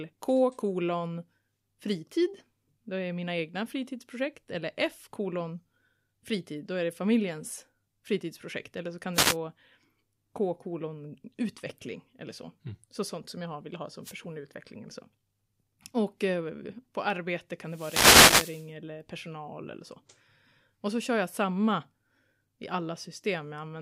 K kolon fritid då är mina egna fritidsprojekt. Eller F kolon fritid, då är det familjens fritidsprojekt. Eller så kan det stå K kolon utveckling eller så. Mm. Så sånt som jag vill ha som personlig utveckling eller så. Och eh, på arbete kan det vara rekrytering eller personal eller så. Och så kör jag samma i alla system jag